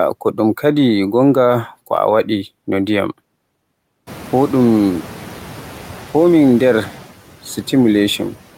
ko ɗum kadi gonga ko a waɗi no ndiyam, ko ɗum ko min nder simulation.